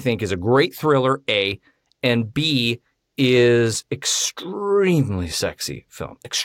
think, is a great thriller, A, and B, is extremely sexy film.